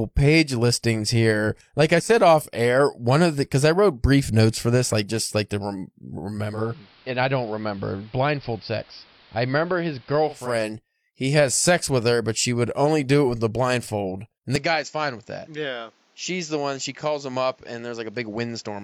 page listings here. Like I said off air, one of the because I wrote brief notes for this, like just like to rem- remember, hmm. and I don't remember blindfold sex. I remember his girlfriend. He has sex with her, but she would only do it with the blindfold, and the guy's fine with that. Yeah, she's the one. She calls him up, and there's like a big windstorm,